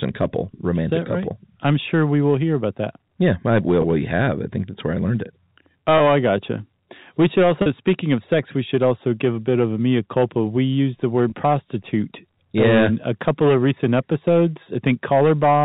couple romantic couple i'm sure we will hear about that yeah i will well you have i think that's where i learned it oh i gotcha we should also speaking of sex we should also give a bit of a mea culpa we use the word prostitute yeah. a couple of recent episodes, I think collar bombs